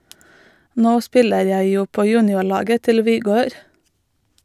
- Nå spiller jeg jo på juniorlaget til Vigør.